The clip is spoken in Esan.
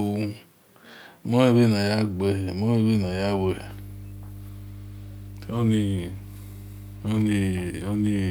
Muwou onivnayagehi onivaniyawehi